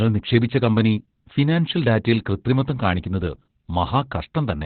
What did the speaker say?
നിക്ഷേപിച്ച company financial ഡാറ്റയിൽ കൃത്രിമത്വം കാണിക്കുന്നത് മഹാകഷ്ടം തന്നെ